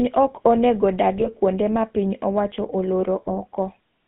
ok onego dage kuonde ma piny owacho oloro oko.